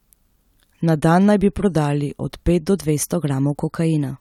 Na dan naj bi prodali od pet do dvesto gramov kokaina.